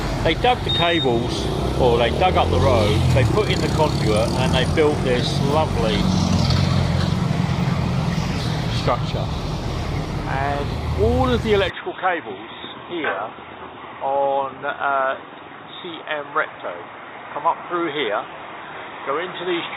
they dug the cables, or they dug up the road, they put in the conduit, and they built this lovely structure. And all of the electrical cables here on uh, CM Recto come up through here, go into these